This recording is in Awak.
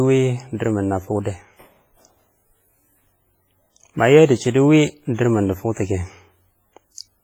wɪɪn dirmin na fokdɔ, mə yɛ dɪ shɪdɪ wɪ nɪndɪr mɪn dɪ fʊktʊ kɛ